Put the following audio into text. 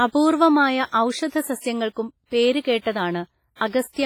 അപൂർവമായ ഔഷധസസ്യങ്ങൾക്കും പേരുകേട്ടതാണ് അഗസ്ത്യ